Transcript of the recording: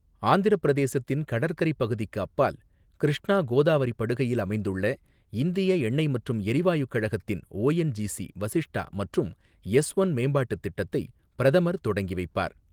ஆந்திரப்பிரதேசத்தின் கடற்கரைப் பகுதிக்கு அப்பால், கிருஷ்ணா கோதாவரி படுகையில் அமைந்துள்ள இந்திய எண்ணெய் மற்றும் எரிவாயுக் கழகத்தின் ஒஎன்ஜிசி வசிஷ்டா மற்றும் எஸ் ஒன் மேம்பாட்டுத் திட்டத்தை பிரதமர் தொடங்கி வைப்பார்.